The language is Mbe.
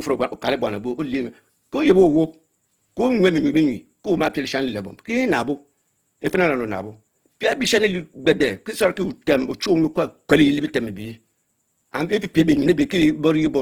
Chi nfenu, nofenn ang agakemi nab rifana the